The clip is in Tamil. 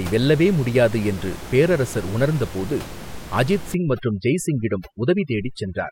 வெல்லவே முடியாது என்று பேரரசர் உணர்ந்தபோது, அஜித் சிங் மற்றும் ஜெய் சிங்கிடம் உதவிதேடிச் சென்றார்.